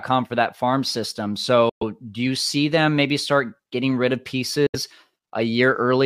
for that farm system. So, do you see them maybe start getting rid of pieces a year early,